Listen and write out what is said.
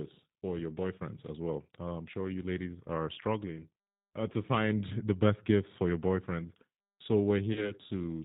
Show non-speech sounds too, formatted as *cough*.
for your boyfriends as well. Uh, I'm sure you ladies are struggling uh, to find *laughs* the best gifts for your boyfriend. So we're to